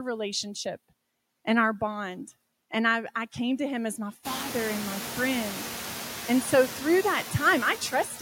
relationship and our bond. And I, I came to Him as my father and my friend. And so through that time, I trusted